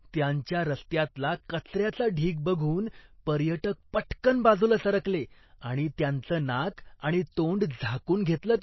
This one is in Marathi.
त्यांच्या रस्त्यातला कचऱ्याचा ढीग बघून पर्यटक पटकन बाजूला सरकले आणि त्यांचं नाक आणि तोंड झाकून घेतलं